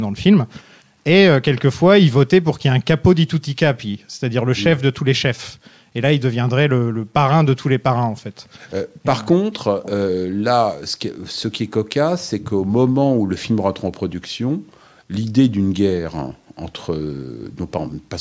dans le film. Et euh, quelquefois, ils votaient pour qu'il y ait un capo di tutti capi, c'est-à-dire le chef de tous les chefs. Et là, il deviendrait le, parrain de tous les parrains, en fait. Euh, par contre, euh, là, ce qui, est cocasse, c'est qu'au moment où le film rentre en production, l'idée d'une guerre entre, non pas,